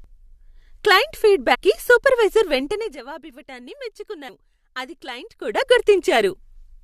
Client ఫీడ్ బ్యాక్కి supervisor వెంటనే జవాబివ్వటాన్ని మెచ్చుకున్నాను, అది క్లయింట్ కూడా గుర్తించారు.